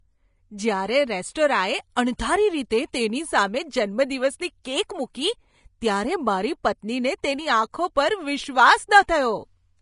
જ્યારે રેસ્ટોરાંએ અણધારી રીતે તેની સામે જન્મદિવસની કેક મૂકી ત્યારે મારી પત્નીને તેની આંખો પર વિશ્વાસ ન થયો.